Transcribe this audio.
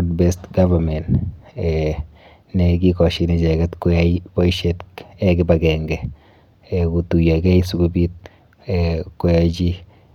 - based government eh nekikoshin icheket yoyai boisiet kipakenke. Eh kotuiyokei sikobit eh koyochi